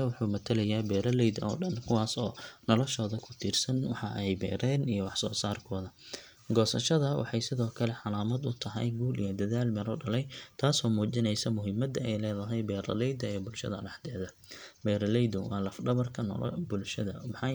wuxuu matalaya beeraleyda oo dhan kuwaas oo noloshooda ku tiirsan waxa ay beeraan iyo wax soo saarkooda. Goosashadu waxay sidoo kale calaamad u tahay guul iyo dadaal miro dhalay taasoo muujinaysa muhiimadda ay leedahay beeraleydu ee bulshada dhexdeeda. Beeraleydu waa laf dhabarka bulshada maxaa